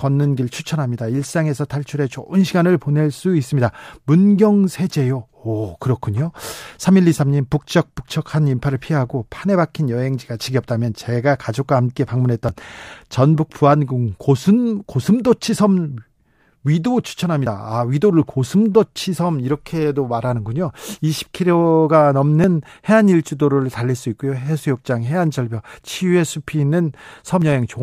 걷는 길 추천합니다. 일상에서 탈출해 좋은 시간을 보낼 수 있습니다. 문경세제요. 오, 그렇군요. 3123님, 북적북적한 인파를 피하고 판에 박힌 여행지가 지겹다면 제가 가족과 함께 방문했던 전북 부안군 고슴, 고슴도치섬 위도 추천합니다. 아, 위도를 고슴도치섬 이렇게도 말하는군요. 20km가 넘는 해안 일주도를 달릴 수 있고요. 해수욕장, 해안절벽, 치유의 숲이 있는 섬여행